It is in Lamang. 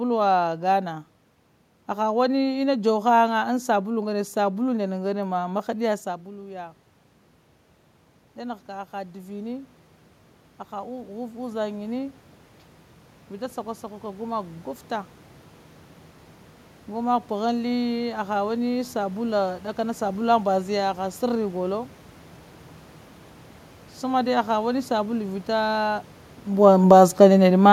sabuluwa ghana aha wani ena juwohanga an sabulu gane sabulu ndegane ma ama hadiya sabuluwo ya da nahka aha divini aha huvu uzangini vita sakwa sakuwa ka gumakgwafəta gu mak p'ghəŋ tali pha wani sasula ɗakana sabuluwa mbaziya ŋ ha shiri kəegolo səma dea aha wani sabulu vita mbazka nde ɗe ma.